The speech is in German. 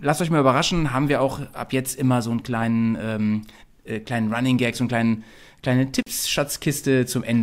lasst euch mal überraschen, haben wir auch ab jetzt immer so einen kleinen, ähm, äh, kleinen Running Gag, so einen kleinen kleine Tipps-Schatzkiste zum Ende